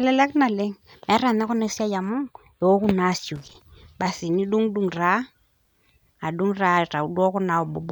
elelek naleng'. Meata ninye Kuna esiai amu keoku naa asioki basi nidung'dung' taa adung' taa aitayu Kuna abobok